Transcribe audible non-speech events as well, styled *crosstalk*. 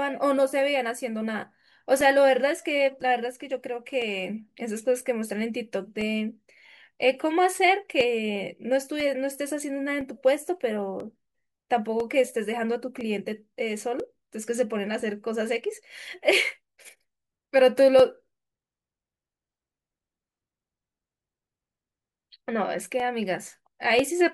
o no se veían haciendo nada. O sea, lo verdad es que, la verdad es que yo creo que esas cosas que muestran en TikTok de eh, cómo hacer que no estudie- no estés haciendo nada en tu puesto, pero tampoco que estés dejando a tu cliente eh, solo. Entonces que se ponen a hacer cosas X. *laughs* Pero tú lo... No, es que, amigas, ahí sí se